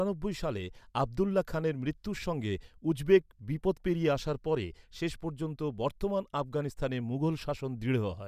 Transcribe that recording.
আটানব্বই সালে আবদুল্লাহ খানের মৃত্যুর সঙ্গে উজবেক বিপদ পেরিয়ে আসার পরে, শেষ পর্যন্ত বর্তমান আফগানিস্তানে মুঘল শাসন দৃঢ়